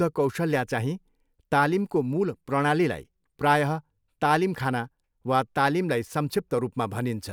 युद्धकौशल्या चाहिँ तालिमको मूल प्रणालीलाई प्रायः तालिमखाना वा तालिमलाई संक्षिप्त रूपमा भनिन्छ।